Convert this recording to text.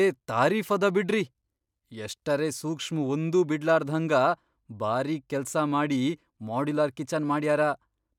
ತಾರೀಫದ ಬಿಡ್ರಿ, ಎಷ್ಟರೇ ಸೂಕ್ಷ್ಮ್ ಒಂದೂ ಬಿಡ್ಲಾರ್ದ್ಹಂಗ ಬಾರೀಕ್ ಕೆಲ್ಸಾ ಮಾಡಿ ಮಾಡುಲಾರ್ ಕಿಚನ್ ಮಾಡ್ಯಾರ!